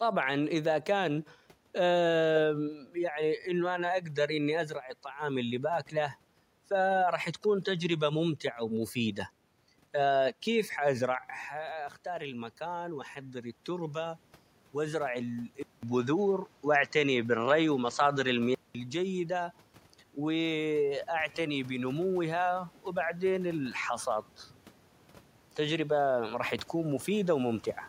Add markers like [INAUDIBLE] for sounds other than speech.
طبعًا إذا كان [HESITATION] يعني إنه أنا اقدر إني أزرع الطعام اللي باكله ف.. [HESITATION] راح تكون تجربة ممتعة ومفيدة [HESITATION] كيف هأزرع ؟ه [HESITATION] اختار المكان وأحضر التربة وأزرع -الب- البذور وأعتني بالري ومصادر المياه الجيدة ،و [HESITATION] أعتني بنموها ،وبعدين الحصاد تجربة [HESITATION] رح تكون مفيدة وممتعة.